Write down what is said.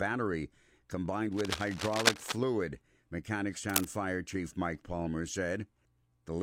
battery combined with hydraulic fluid, Mechanicstown Fire Chief Mike Palmer said. The